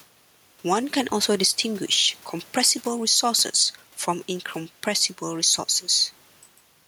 One can also distinguish "compressible" resources from "incompressible" resources.